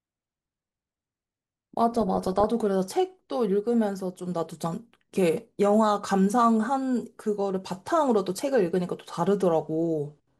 맞아, 맞아. 나도 그래서 책도 읽으면서 좀 나도 좀 이렇게 영화 감상한 그거를 바탕으로 또 책을 읽으니까 또 다르더라고.